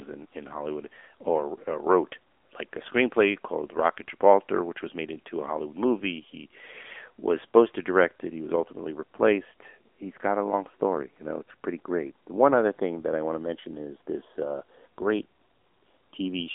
in, in Hollywood, or, or wrote like a screenplay called Rocket Gibraltar, which was made into a Hollywood movie. He was supposed to direct it. He was ultimately replaced. He's got a long story. You know, it's pretty great. The one other thing that I want to mention is this uh, great TV